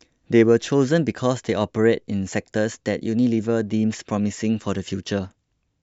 they were chosen because they operate in sectors that Unilever deems promising for the future